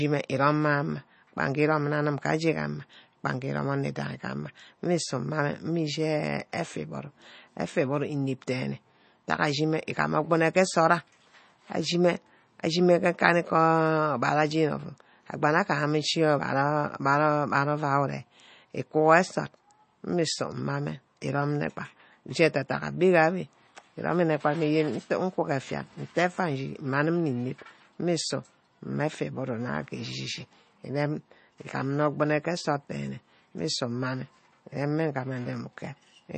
usshine îrome mma amah bange amah mmusu mma mme ishi effa igburu. effa îgburur ínep denne. ntack ashime e gam ogbuno ke nsort ayor. ashine ashime ke nkaní'ke ubara ajeni ouum mbang nne agumane ashi nbana ajeni ovaí ure. iku wor nsort mme ísu mma mme îrom nne bah. ushi eda dack bch iromi nne bah nku ke effia ite effa nchi mma anim nnineme mmusu mma effa iburu nna ke eshi-shí. írem igamne agbonor ke nsort dene. mmusu mmame, iremne mme nna mbang indem ukep